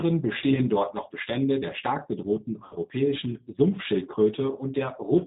Weiteren bestehen dort noch Bestände der stark bedrohten Europäischen Sumpfschildkröte und der